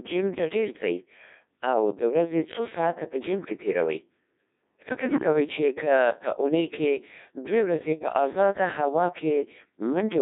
جېم ته ډېر ځئ او د ورځې څو ساعته په جېم کې تېروئ. فکر نه کوئ چې که په اوونۍ کې دوې ورځې په ازاده هوا کې منډې